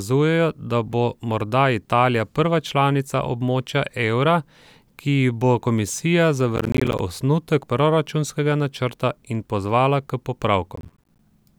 nakazujejo, da bo morda Italija prva članica območja evra, ki ji bo komisija zavrnila osnutek proračunskega načrta in pozvala k popravkom.